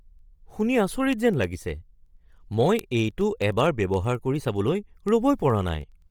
শুনি আচৰিত যেন লাগিছে! মই এইটো এবাৰ ব্যৱহাৰ কৰি চাবলৈ ৰ'বই পৰা নাই।